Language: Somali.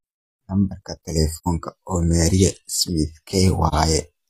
nambarka telephonka oo maria smith kee waayey